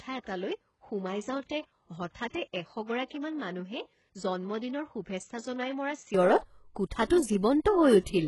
কোঠা এটালৈ সোমাই যাওঁতে হঠাতে এশগৰাকীমান মানুহে জন্মদিনৰ শুভেচ্ছা জনাই মৰা চিঞৰত কোঠাটো জীৱন্ত হৈ উঠিল